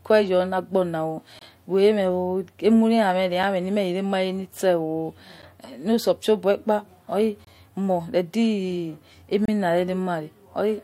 eque yo olagbona. Ghueme umureme remein lime rure mare liitse musah pio obo yekpa ormo redi ehoina rere mare okhi